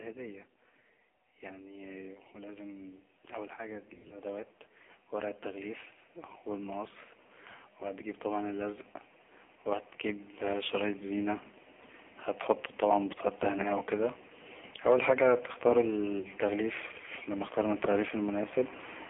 الهدية يعني لازم اول حاجه تجيب الأدوات ورق التغليف والمقص وهتجيب طبعا اللزق وهتجيب شرايط زينة هتحط طبعا بطاقات تهنئة وكدا اول حاجة هتختار التغليف ولما اختارنا التغليف المناسب